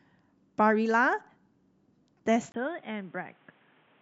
Barilla Dester and Bragg